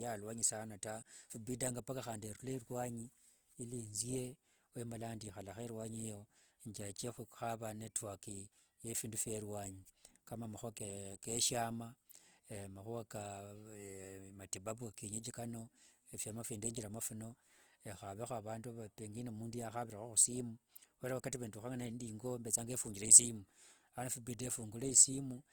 ya alwanyi sana taa, vibidanga mpaka handi erule erwanyi ili nziye wemalanga nzihala erwanyi eyo njake huhava network ya findu fya rwanyi kama mahua keshiama, mahuwa ka matibabu ka kiyenyeji kano, efyama fya ndengiramo fino, ehaveho avandu va pengine mundu yahavireho husimu, huvera wakati vwa ndehunga nindi ingo mbetsanga efungire isimu lano fibida efungule isimu